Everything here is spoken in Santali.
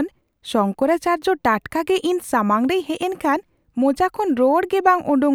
ᱥᱚᱝᱠᱚᱨᱟᱪᱟᱨᱡᱚ ᱴᱟᱴᱠᱟᱜᱮ ᱤᱧ ᱥᱟᱢᱟᱝ ᱨᱮᱭ ᱦᱮᱡ ᱮᱱᱠᱷᱟᱱ ᱢᱚᱪᱟ ᱠᱷᱚᱱ ᱨᱚᱲᱜᱮ ᱵᱟᱝ ᱳᱰᱳᱠ